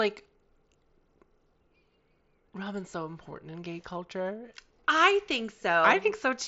like Robyn's so important in gay culture. I think so. I think so